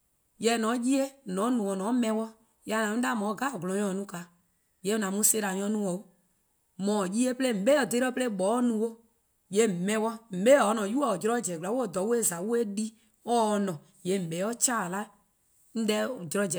:yee :mor :on 'ye, 'de :on 'ye-eh dih kpon :yee' :kaa :an mu no-: 'de :on 'ye nyor 'jeh :daa no :eh, :yee' :an mu sasa-nyor no 'o. :mor :or 'ye-eh 'de :on 'be :dhe-dih 'de 'moeh-a' no or, :on 'ble-eh 'de :on 'be-: 'dekorn: or-a'a: :nynuu: zorn zen zorn bo :dhe on 'ye-eh :za on 'ye-eh di 'do se :ne :yee' :on kpa 'o or 'keleh: 'da 'weh. zorn